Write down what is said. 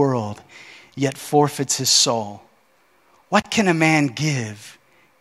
world yet forfeits his soul? What can a man give